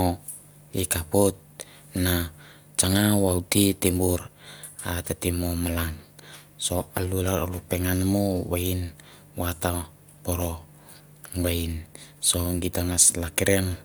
i kapoit na tsanga vaute tembor a tete mo malan. So a lalro pengan mo vain wa to poro vain so git tangas lakiran